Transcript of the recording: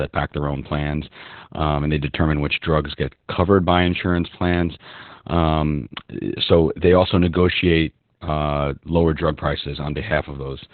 that back their own plans, um, and they determine which drugs get covered by insurance plans. Um, so they also negotiate lower drug prices on behalf of those